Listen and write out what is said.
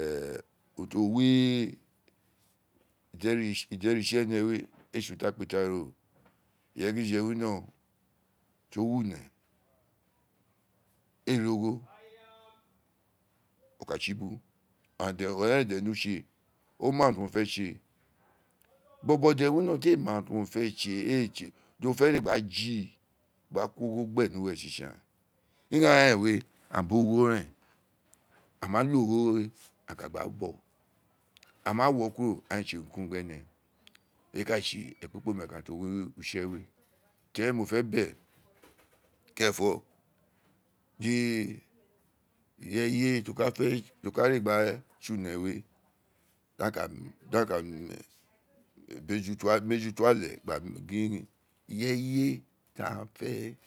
urun ti o wi uderi utse ene we ee tsi urun ti a kpa ita ro ireye gi dije wino̦ ti o wo une ee ri o̦gho̦ o ka tsi bu aghaan de ne utse o ma urun ti o fe tse bo̦bo̦ de wino̦ de ti ee ma urun ti o fe tse o fe re gbaa jii gba ko ogho gbe nu we tsi tsan ira ren we aghaan bi o̦gho̦ we reen a ma lo o̦gho̦ we a ka gba wo a ma wo kuro aghaan ee tse urun kurun ju were eyi ka tsi ekpikpome we nekan tio wi ubo utse we to ri eren mo fe be keren fo gin ireye ti o ka fe ti o ka re gba tse une we di a ka ma une beju to ale gba ma gin eye taghan fe